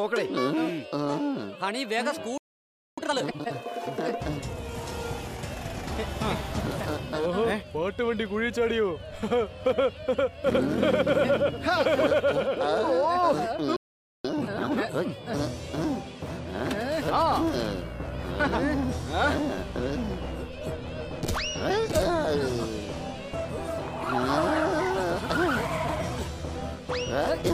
നോക്കണേ ഹണി വേഗം സ്കൂട്ടർ തള്ളു പാട്ട് വണ്ടി കുഴി ചാടിയോ Uh...